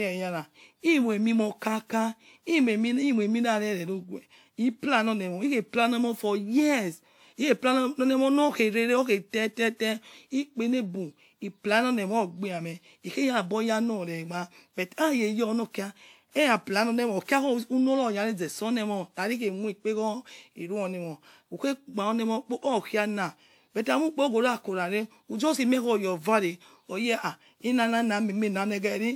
eyara emi emo kaka. Imoi emi khoreghir e plan enomo ighie plan emo for year ighie plain enomo likpe loghe tete ekpu emo mo oigbe aime, iya boya loregba but aiye wo uya plan enemo okhai oyo so oya leze so'olemon khai ekpeghoro airu le enion ughe gba elomo okhala ukpe ogwo oya kura re ujust mier oya ware oye ha! Ma na emie khaci